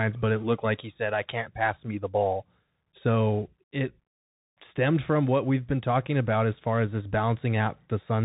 science, but it looked like he said, "I can't pass me the ball," so it stemmed from what we've been talking about as far as this balancing act the Suns